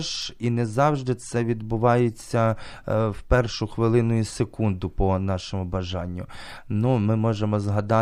і не завжди це відбувається е, в першу хвилину і секунду по нашому бажанню. Ну, Ми можемо згадати